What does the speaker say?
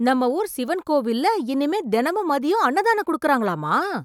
நம்ம ஊர் சிவன் கோவில்ல இனிமே தினமும் மதியம் அன்னதானம் குடுக்கறாங்களாமா.